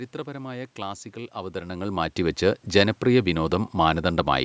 ചരിത്രപരമായ ക്ലാസിക്കൽ അവതരണങ്ങൾ മാറ്റിവച്ച്, ജനപ്രിയ വിനോദം മാനദണ്ഡമായി.